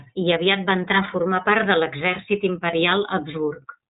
i aviat va entrar a formar part de l'exèrcit imperial Habsburg.